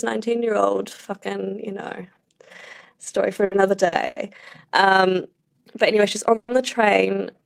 19 year old, fucking, you know, story for another day. Um, but anyway, she's on the train